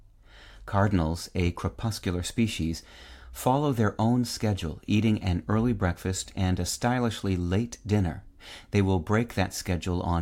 Cardinals, a crepuscular species, follow their own schedule, eating an early breakfast and a stylishly late dinner. They will break that schedule on